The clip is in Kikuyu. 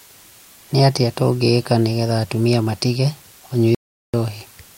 Nì atìa tũngììka nìguo atumia matige ũnyui njohi?